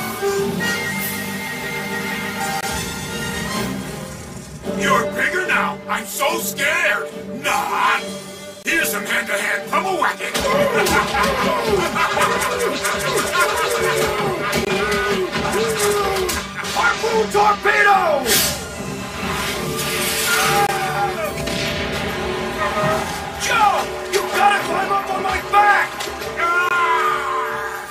so scared. Not. Here's some hand-to-hand -hand pummel whacking. Harpoon torpedo!